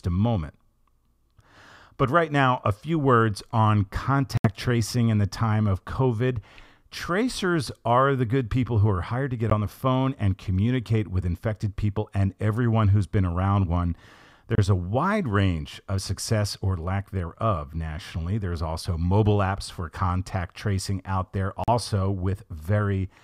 a moment. But right now, a few words on contact tracing in the time of COVID Tracers are the good people who are hired to get on the phone and communicate with infected people and everyone who's been around one. There's a wide range of success or lack thereof nationally. There's also mobile apps for contact tracing out there, also with very